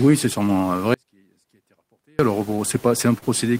Oui, c'est sûrement vrai Alors, c'est pas, c'est un procédé